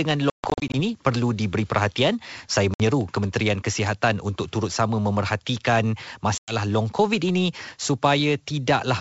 dengan long covid ini perlu diberi perhatian saya menyeru Kementerian Kesihatan untuk turut sama memerhatikan masalah long covid ini supaya tidaklah